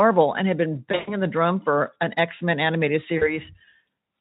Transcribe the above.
Marvel and had been banging the drum for an X Men animated series